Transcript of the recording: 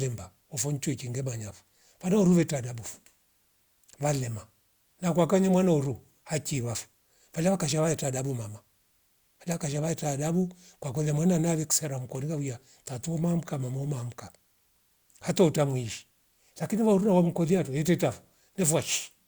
lemba uvonchwi chinge majavo vara uruve tanyabufu valema na kwakanya mwana horu achi wafo valewa kashewaeta dabu mama vala kashavae taadabu kwa kolia mwana nali kisari remkolia woya tatu mamkama moma amka hata utamu wishi chakini varuo uro umkolia nduwe teta vo ndevua chi